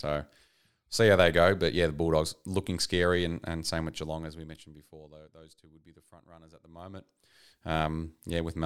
So see how they go. But yeah, the Bulldogs looking scary, and, and same with Geelong as we mentioned before. Though those two would be the front runners at the moment. Um, yeah, with